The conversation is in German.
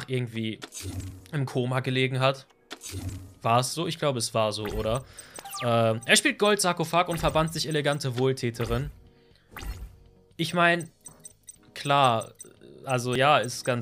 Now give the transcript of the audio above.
irgendwie im Koma gelegen hat. War es so? Ich glaube, es war so, oder? Ähm, er spielt Goldsarkophag und verbannt sich elegante Wohltäterin. Ich meine, klar, also ja, ist ganz